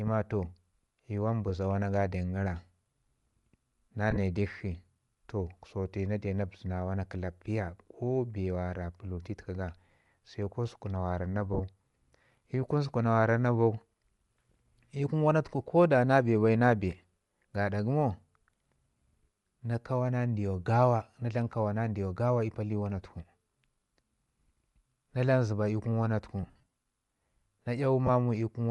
i ma to i ma yuwan bəz wana ga den gara nan nayi dikshi so tai na deu na bəza na wana ga den gara so tai na deu na. Bəzina wana kakapiya go bee wara pulati təka ga sai dai sukana mi wara na bau i kun wana tuku ko da na bee bai na bee gaɗu gomo na kawa na ndiwa gawa na lan kawana ndiwa gawa i kun wana tuku. Na dam zəba ikun wana tuku na iyawi maman i kun